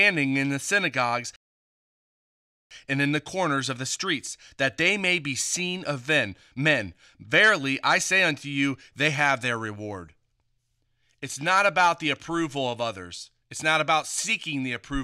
standing in the synagogues and in the corners of the streets, that they may be seen of men. Verily, I say unto you, they have their reward. It's not about the approval of others, it's not about seeking the approval